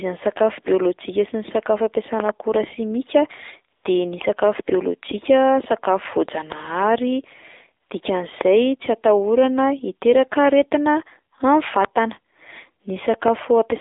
sakafo biôlôjika sy ny sakafo ampiasana akora simika de ny sakafo biôlôjika sakafo voajanahary, dikan'izay tsy atahorana hiteraka aretina amin'ny vatana, ny sakafo